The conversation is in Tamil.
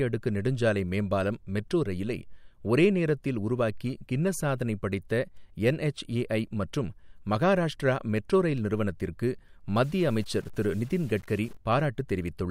அடுக்கு நெடுஞ்சாலை மேம்பாலம் மெட்ரோ ரயிலை ஒரே நேரத்தில் உருவாக்கி கின்னஸ் சாதனை படைத்த என்எச்ஏஐ மற்றும் மகாராஷ்டிரா மெட்ரோ ரயில் நிறுவனத்திற்கு மத்திய அமைச்சர் திரு நிதின்கட்கரி பாராட்டு தெரிவித்துள்ளார்.